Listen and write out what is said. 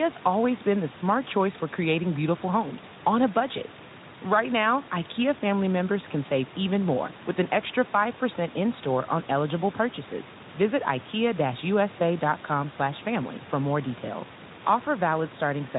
always been the smart choice for creating beautiful homes on a budget. Right now, IKEA family members can save even more with an extra 5% in-store on eligible purchases. Visit ikea-usa.com/family for more details. Offer valid starting